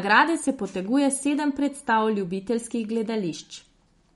nagrade se poteguje sedem predstav ljubiteljskih gledališč.